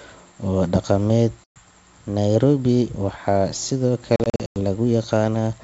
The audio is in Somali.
oo dhaqameed. Nairobi waxaa sidoo kale lagu yaqaanaa